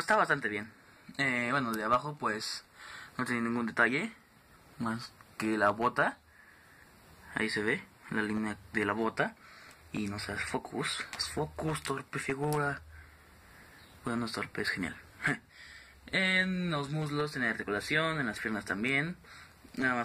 bastante bien. Eh, bueno, de abajo pues no tiene ningún detalle, más que la bota. Ahí se ve la línea de la bota. Y no sé, focus. focus, torpe figura. Bueno, es torpe, es genial. en los muslos, en articulación, en las piernas también nada más